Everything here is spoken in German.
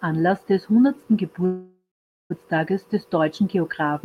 Anlass des hundertsten Geburtstages des deutschen Geographen